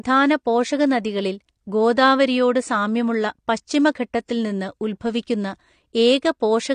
പ്രധാന പോഷകനദികളിൽ ഗോദാവരിയോട് സാമ്യമുള്ള പശ്ചിമഘട്ടത്തിൽ നിന്ന് ഉത്ഭവിക്കുന്ന ഏക